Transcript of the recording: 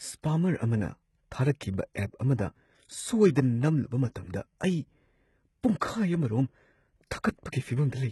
spammer ꯑꯃꯅ ꯊꯥꯔꯛꯈꯤꯕ ꯑꯦꯞ ꯑꯃꯗ ꯁꯣꯏꯗꯅ ꯅꯝꯂꯨꯕ ꯃꯇꯝꯗ ꯑꯩ ꯄꯨꯡꯈꯥꯏ ꯑꯃꯔꯣꯝ ꯊꯛꯀꯠꯄꯒꯤ ꯐꯤꯚꯝꯗ